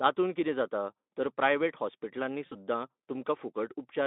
तातून कितें जाता तर प्रायवेट हॉस्पिट्लांनी सुद्दां तुमकां फुकट उपचार